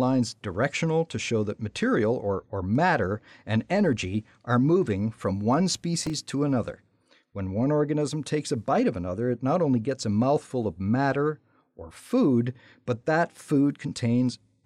lines directional to show that material, or, or matter, and energy are moving from one species to another. When one organism takes a bite of another, it not only gets a mouthful of matter or food, but that food contains